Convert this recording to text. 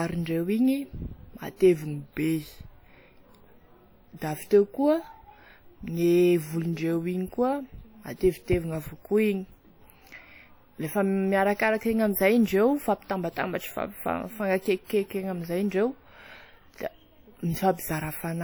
darondreo igny matevigny be da avy teo koa gne volondreo igny koa matevitevigny avao koa igny lefa miarakaraky egny amizay indreo mifampitambatambatry mifagnakekikeky egny amin'izay indreo da mifampizara